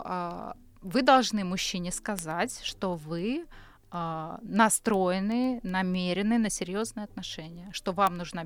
а, вы должны мужчине сказать, что вы а, настроены, намерены на серьезные отношения, что вам нужна